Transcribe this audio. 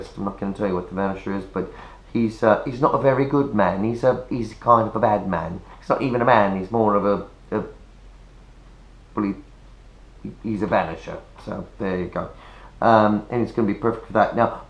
I'm not going to tell you what The Vanisher is, but he's uh, he's not a very good man. He's a he's kind of a bad man. He's not even a man. He's more of a, a well, he, he's a vanisher. So there you go. Um, and it's going to be perfect for that. Now,